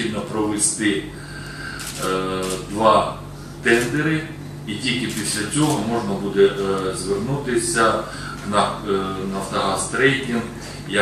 провести е, два тендери, і тільки після цього можна буде е, звернутися на Нафтогаз Трейдінг як